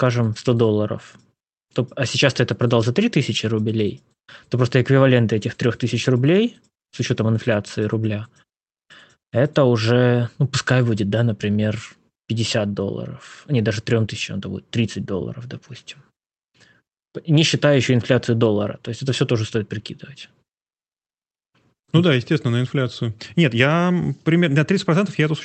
скажем, 100 долларов. То, А сейчас ты это продал за 3000 рублей, то просто эквивалент этих 3000 рублей с учетом инфляции рубля, это уже, ну, пускай будет, да, например, 50 долларов. Не, даже 3000 это будет 30 долларов, допустим. Не считая еще инфляцию доллара. То есть это все тоже стоит прикидывать. Ну да, естественно, на инфляцию. Нет, я примерно на 30% я это с